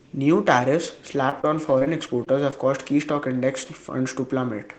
new tariffs slapped on foreign exporters have caused key stock index funds to plummet